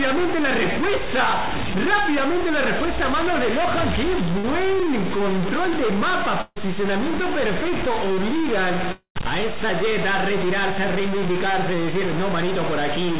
la respuesta! Rápidamente la respuesta a manos de Lohan. ¡Qué buen control de mapa! Posicionamiento perfecto. Obligan a esta Jet a retirarse, a reivindicarse decir, no, manito, por aquí